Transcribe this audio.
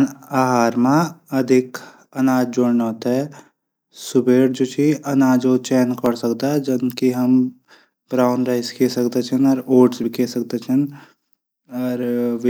आहार मा अधिक अनाज जूडनो तै सुबैर जू अनाजो चयन कौर सकदा। जनका ब्राऊन राइस भी ओटस भी